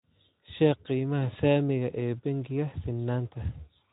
sheeg qiimaha saamiga ee bangiga sinnaanta